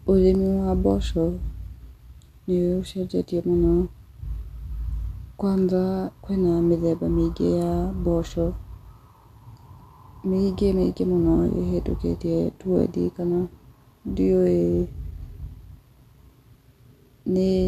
Ũrĩmi wa mboco, nĩ ũcenjetie mũno. Kwanza hena mĩthemba mĩingĩ ya mboco, mĩingĩ mĩingĩ mũno ĩhĩtũkĩtie twendi, kana ndiũĩ nĩ